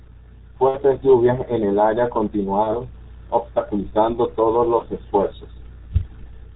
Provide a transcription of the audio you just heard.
Las fuertes lluvias en el área continuaron obstaculizando todos los esfuerzos.